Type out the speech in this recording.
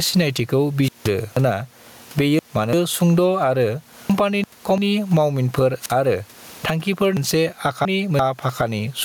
सिनायथिखौ बिजिरो मानोना बेयो सुंद' आरो कंपनीनि मावमिनफोर आरो थांखिफोरनि मोनसे आखा-फाखानि